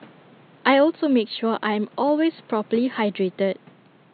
I also make sure I am always properly hydrated